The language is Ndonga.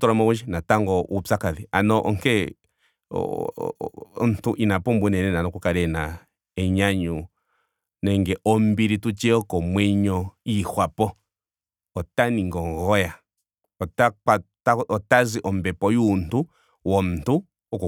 tulamo ogundji natango uupyakadhi. Ano onkene o- o- omuntu ina pumbwa unene ena oku kala ena enyanyu nenge ombili tu tye yokomwenyo yiihwapo. Ota ningi omuugoya. Ota kwatwa ota zi ombepo yuuntu womuntu. oku